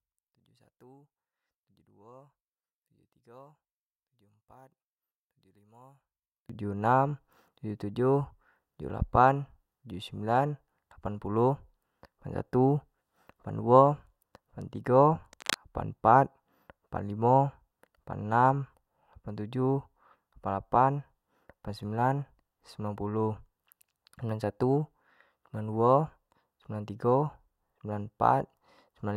tujuh satu, tujuh dua, tujuh tiga, tujuh empat, tujuh limo, tujuh enah, tujuh tujuh. tujuh lapan, tujuh sembilan, lapan puluh, lapan satu, alapan duo, lapantigo, lapan empat, lapan limo, lapan enam, lapantujuh, lapan-lapan, lapan sembilan, sembilan puluh, sembilan satu, sembilan duo, sembilan tigo, sembilan empat, sembilan